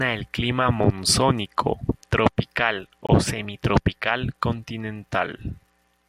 el clima monzónico, tropical o semitropical continental.